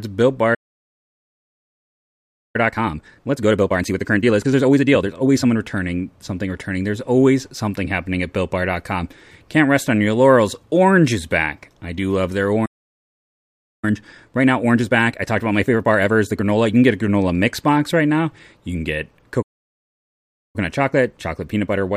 it's BuiltBar.com let's go to Built Bar and see what the current deal is because there's always a deal. There's always someone returning, something returning. There's always something happening at BuiltBar.com. Can't rest on your laurels. Orange is back. I do love their orange. Right now, orange is back. I talked about my favorite bar ever is the granola. You can get a granola mix box right now. You can get coconut chocolate, chocolate peanut butter, white